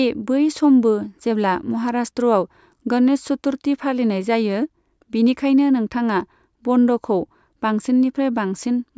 बै समबो जेब्ला महाराष्ट्रआव गणेश चतुर्थी फालिनाय जायो, बिनिखायनो नोंथाङा बन्द'खौ बांसिननिफ्राय बांसिन